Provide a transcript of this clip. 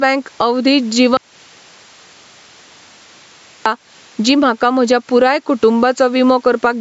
bank अवधी जीवन आसा जी म्हाका म्हज्या पुराय कुटुंबाचो विमो करपाक